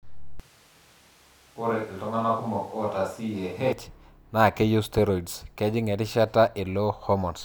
Ore iltunganaa kumok oata CAH na keyieu steroids kejing erishata e low hormones.